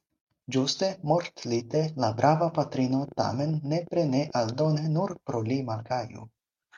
Ĝuste mortlite la brava patrino tamen nepre ne aldone nur pro li malgaju.